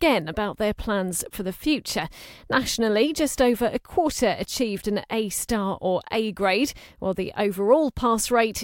again about their plans for the future. Nationally, just over a quarter achieved an A star or A grade, while the overall pass rate